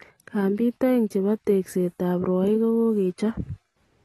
Kambiit aeng chebo taakseetab rwaiik kokakechop